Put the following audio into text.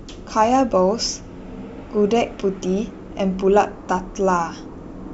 Kaya Balls Gudeg Putih and Pulut